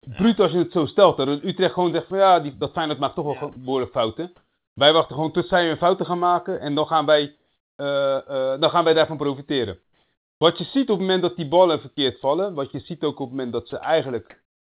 bruut als je het zo stelt. Dat Utrecht gewoon zegt: van ja, die, dat Feyenoord maakt toch wel ja. behoorlijk fouten. Wij wachten gewoon tot zij hun fouten gaan maken en dan gaan wij, eh, eh, dan gaan wij daarvan profiteren. Wat je ziet op het moment dat die ballen verkeerd vallen, wat je ziet ook op het moment dat ze eigenlijk